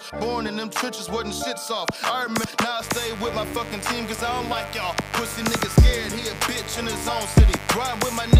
Born in them trenches, wasn't shit soft. I remember Now I stay with my fucking team, cause I don't like y'all. Pussy nigga scared, he a bitch in his own city. Ride with my